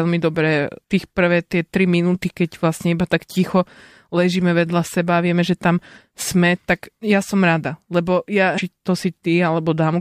veľmi dobre tých prvé tie 3 minúty, keď vlastne iba tak ticho ležíme vedľa seba, a vieme, že tam sme, tak ja som rada, lebo ja či to si ty, alebo dámko,